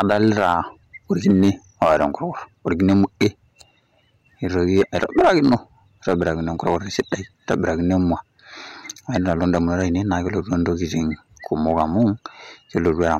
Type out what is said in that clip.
adolita orkine oata enkorkor, orkine muge nitoki aitobirakino aitobirakino nkorkor esidai, nitobirakino emua naa ore entoki nalotu ndamunot ainei naake elotu ntokitin kumok amu, kelotu